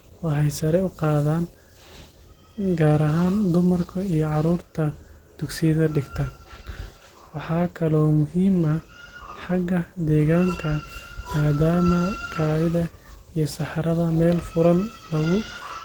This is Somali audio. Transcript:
ahaan dumarka iyo carruurta dugsiyada dhigta. Waxaa kaloo muhiim ah xagga deegaanka, maadaama kaadida iyo saxarada meel furan lagu